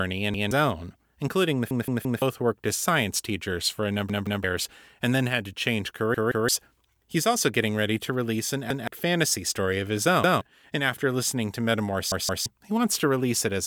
journey and his own, including the fact that we both worked as science teachers for a number of years and then had to change careers, He's also getting ready to release an epic fantasy story of his own, and after listening to Metamor City, he wants to release it as